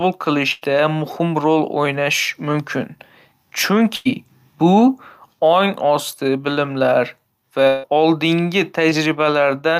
qilishda muhim ro‘l o‘ynashi mumkin, chunki u ong osti bilimlar va oldingi tajribalardan